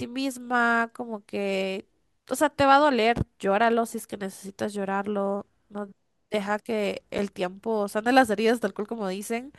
ti misma, como que, o sea, te va a doler, llóralo si es que necesitas llorarlo, no deja que el tiempo sane las heridas, tal cual como dicen